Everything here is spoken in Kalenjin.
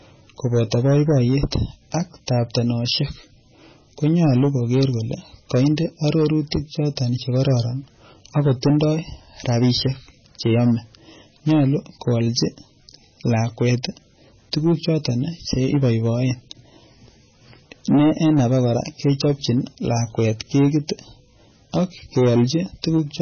koboto boiboiyet ak taptanoshek konyolu koker kole kainde arorutik chotok chekororon akotindoi rabishek cheomei nyolu koolji lakwet tukuk choton cheiboiboen ne en ake kora kechopchin lakwet kekit ak keoljin tukuk